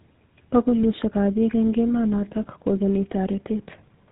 Bokolushek ab bik eng emonotok kokeni toretet.